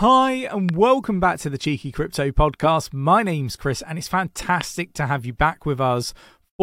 Hi, and welcome back to the Cheeky Crypto Podcast. My name's Chris, and it's fantastic to have you back with us